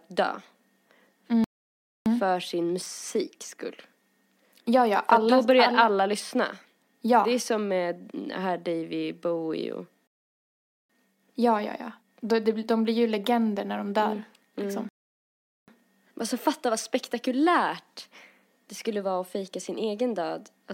att dö. Mm. För sin musiks skull. Ja, ja. Alla, för då börjar alla, alla lyssna. Ja. Det är som med här Davy Bowie och... Ja, ja, ja. De, de blir ju legender när de dör. Mm. Liksom. Mm. Alltså fatta vad spektakulärt det skulle vara att fejka sin egen död.